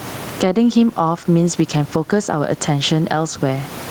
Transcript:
getting him off means we can focus our attention elsewhere